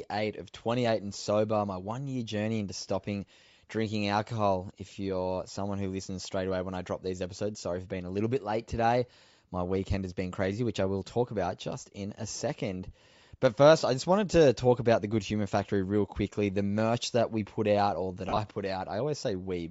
of 28 and Sober, my one year journey into stopping drinking alcohol. If you're someone who listens straight away when I drop these episodes, sorry for being a little bit late today. My weekend has been crazy, which I will talk about just in a second. But first, I just wanted to talk about the Good Human Factory real quickly. The merch that we put out, or that I put out, I always say we,